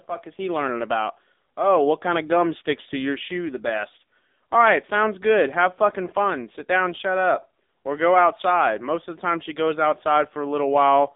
fuck is he learning about? Oh, what kind of gum sticks to your shoe the best? All right, sounds good. Have fucking fun. Sit down, shut up, or go outside. Most of the time, she goes outside for a little while